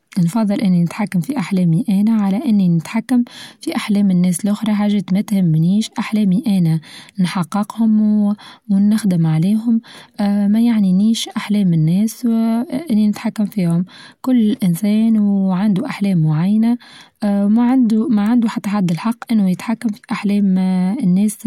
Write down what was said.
نفظل إني نتحكم في أحلامي أنا على إني نتحكم في أحلام الناس الأخرى حاچات ما تهمنيش، أحلامي أنا نحققهم ونخدم عليهم اه ما يعنينيش أحلام الناس اللي نتحكم فيهم، كل إنسان وعندو أحلام معينة اه ما عندو ما عندو حتى الحق أنو يتحكم فأحلام اا الناس